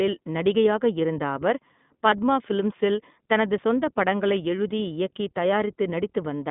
நடிகையாக இருந்த அவர், ஃபத்மா பிலிம்ஸில் தனது சொந்த படங்களை எழுதி, இயக்கி, தயாரித்து, நடித்து